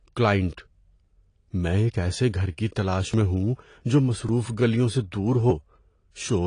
client: "میں ایک ایسے گھر کی تلاش میں ہوں جو مصروف گلیوں سے دور ہو – شور